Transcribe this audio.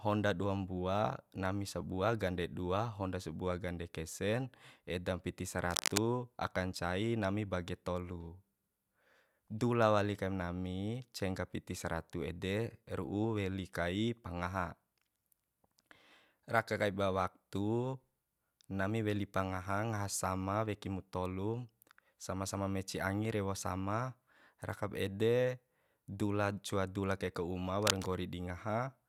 honda dua mbua nami sabua gande dua honda sabua gande kesen eda piti saratu aka ncai nami bage tolu dula wali kaim nami cengga piti saratu ede ru'u weli kai pangaha raka kaiba waktu nami weli pangaha ngaha sama wekim tolum sama sama meci angi rewo sama rakab ede dula cua dula kai ka uma waura nggori di ngaha